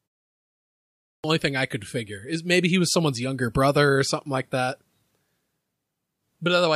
only thing I could figure is maybe he was someone's younger brother or something like that. But otherwise,